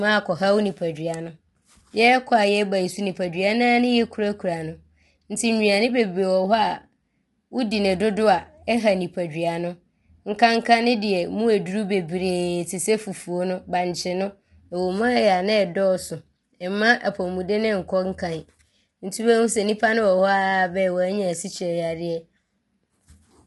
aakɔha wo nnipadua no. Yɛɛkɔ a yɛɛba yi nso nnipadua no aa so ne yɛkurakura no nti nnuane bebree wɔ hɔ a, wodi ne dodo a, ɔha nnipadua no nkanka ne deɛ mu yɛ duru bebree te sɛ fufuo no, bankye no ɔwom a ɔyɛ a ne ɔdɔɔso. Ɔmma apomden no nkɔ nkan nti wobɛhu sɛ nnipa no wɔ hɔ a, bɛɛ woaanya asikyire yareɛ.